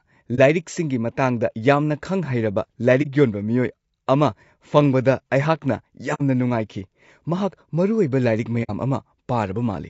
ꯂꯥꯏꯔꯤꯛꯁꯤꯡꯒꯤ ꯃꯇꯥꯡꯗ ꯌꯥꯝꯅ ꯈꯪ-ꯍꯩꯔꯕ ꯂꯥꯏꯔꯤꯛ ꯌꯣꯟꯕ ꯃꯤꯑꯣꯏ ꯑꯃ ꯐꯪꯕꯗ ꯑꯩꯍꯥꯛꯅ ꯌꯥꯝꯅ ꯅꯨꯡꯉꯥꯏꯈꯤ ꯫ ꯃꯍꯥꯛ ꯃꯔꯨꯑꯣꯏꯕ ꯂꯥꯏꯔꯤꯛ ꯃꯌꯥꯝ ꯑꯃ ꯄꯥꯔꯕ ꯃꯥꯜꯂꯤ ꯫